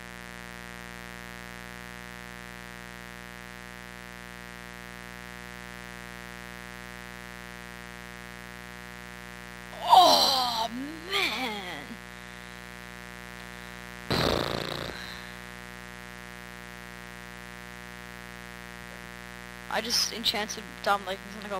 Oh, man! okay. I just enchanted Dumb Leggings and I got